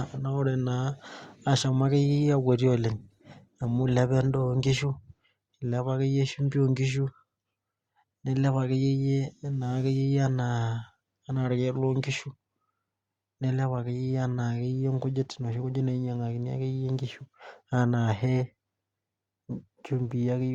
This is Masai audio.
nashomo akeyie akwetie oleng amu eilepa endaa oonkishu neilep sumbi oonkishu neilel irkiek loonkishu injumbii akeyie